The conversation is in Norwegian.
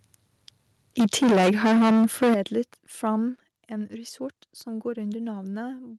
I tillegg har han foredlet fram en rissort som går under navnet